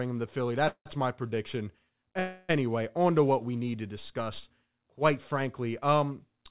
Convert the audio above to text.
him to Philly. That's my prediction. Anyway, on to what we need to discuss. Quite frankly, um,